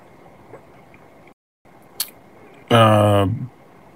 uh,